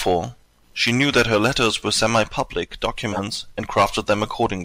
Therefore, she knew that her letters were semi-public documents and crafted them accordingly.